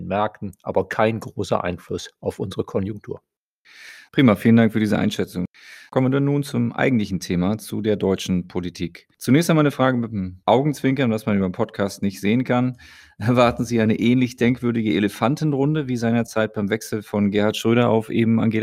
Märkten, aber kein großer Einfluss auf unsere Konjunktur. Prima, vielen Dank für diese Einschätzung. Kommen wir nun zum eigentlichen Thema, zu der deutschen Politik. Zunächst einmal eine Frage mit dem Augenzwinkern, was man über den Podcast nicht sehen kann. Erwarten Sie eine ähnlich denkwürdige Elefantenrunde wie seinerzeit beim Wechsel von Gerhard Schröder auf eben Angela